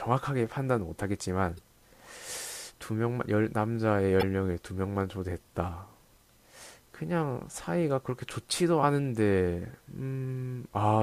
정확하게 판단은 못하겠지만 두 명만 열 남자의 열 명에 두 명만 초대했다. 그냥 사이가 그렇게 좋지도 않은데 음, 아